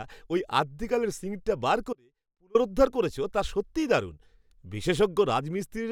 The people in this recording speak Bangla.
ওই আদ্যিকালের সিঙ্কটা বার করে পুনরুদ্ধার করেছো তা সত্যিই দারুণ। বিশেষজ্ঞ রাজমিস্ত্রিরাই